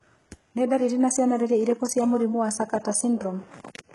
Nĩ ndariri na cionereria irĩkũ cia mũrimũ wa Sakati syndrome?